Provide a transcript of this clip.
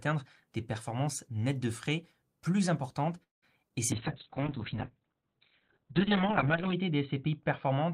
d'atteindre des performances nettes de frais plus importantes, et c'est ça qui compte au final. Deuxièmement, la majorité des SCPI performantes